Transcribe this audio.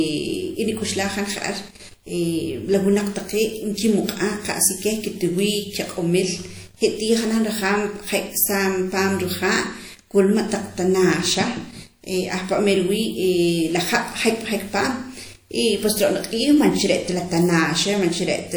y nik'uxlaa han ja'ar la winaq taqee' nkimuq'aa qa'sa keh kitiwiik kiaq'omil je' tii janaj nrajaam nrip'ajeksaam paam rihaa' wula ma' taq tanaaxa ahpa' meer wii' la ha' p'ajek p'ajek paam y pues ro'na q'iij man cha re' ta la tanaaxa man cha re' ta